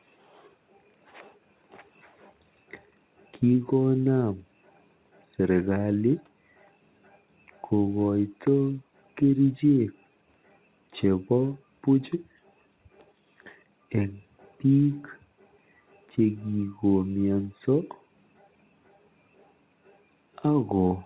Kikonam serikali kokoito kerichek chebo buuch eng biik chekikomianso ako